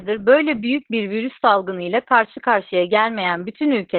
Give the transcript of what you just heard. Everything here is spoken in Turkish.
böyle büyük bir virüs salgınıyla karşı karşıya gelmeyen bütün ülkeler